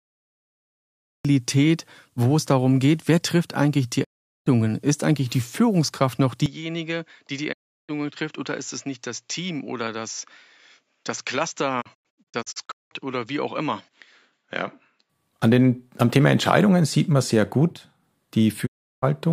Punkt Agilität, wo es darum geht, wer trifft eigentlich die Entscheidungen? Ist eigentlich die Führungskraft noch diejenige, die die Entscheidungen trifft oder ist es nicht das Team oder das, das Cluster, das Squad oder wie auch immer? Ja, An den, am Thema Entscheidungen sieht man sehr gut die Führungshaltung